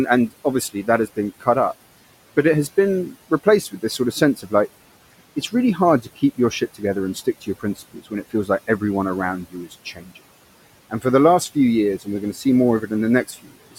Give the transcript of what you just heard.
and and obviously that has been cut up, but it has been replaced with this sort of sense of like, it's really hard to keep your shit together and stick to your principles when it feels like everyone around you is changing. And for the last few years, and we're going to see more of it in the next few years,